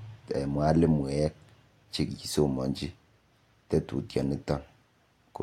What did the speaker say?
mwalimuek chekisomanchi tetutyet niton